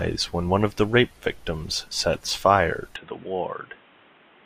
when one of the rape victims sets fire to the ward.